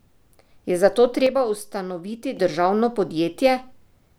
Je zato treba ustanoviti državno podjetje?